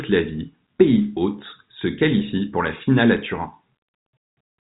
Yougoslavie, pays hôte, se qualifie pour la finale à Turin.